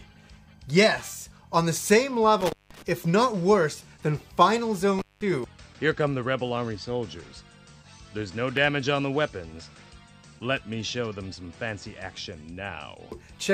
Yes, on the same level, if not worse, than Final Zone 2. Here come the Rebel Army soldiers. There's no damage on the weapons. Let me show them some fancy action now. Check